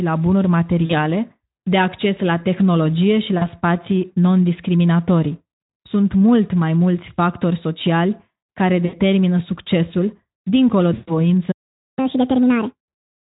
la bunuri materiale, de acces la tehnologie și la spații non-discriminatorii. Sunt mult mai mulți factori sociali care determină succesul, dincolo voință și determinare.